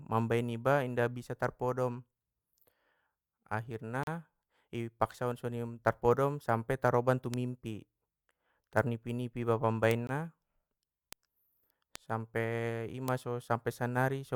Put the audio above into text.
mambaen iba inda bisa tarpodom, akhirna i paksaon songoni tarpodom sampe taroban tu mimpi- tarnipi nipi iba pambaen na sampe ima so- sannari so